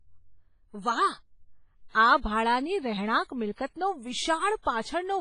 વાહ, આ ભાડાની રહેણાંક મિલકતનો વિશાળ પાછળનો